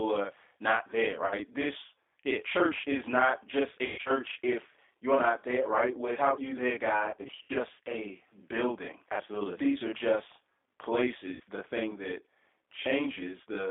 you're not there, right? This yeah, church is not just a church if you're not there, right? Without you there, God, it's just a building. Absolutely. These are just places, the thing that changes, the